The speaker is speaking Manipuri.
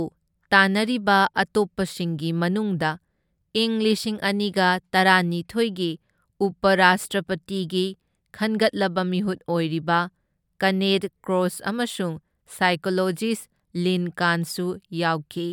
ꯇꯥꯟꯅꯔꯤꯕ ꯑꯇꯣꯞꯄꯁꯤꯡꯒꯤ ꯃꯅꯨꯡꯗ ꯏꯪ ꯂꯤꯁꯤꯡ ꯑꯅꯤꯒ ꯇꯔꯥꯅꯤꯊꯣꯢꯒꯤ ꯎꯄ ꯔꯥꯁꯇ꯭ꯔꯄꯇꯤꯒꯤ ꯈꯟꯒꯠꯂꯕ ꯃꯤꯍꯨꯠ ꯑꯣꯏꯔꯤꯕ ꯀꯦꯅꯦꯊ ꯀ꯭ꯔꯣꯁ ꯑꯃꯁꯨꯡ ꯁꯥꯏꯀꯣꯂꯣꯖꯤꯁꯠ ꯂꯤꯟ ꯀꯥꯟꯁꯨ ꯌꯥꯎꯈꯤ꯫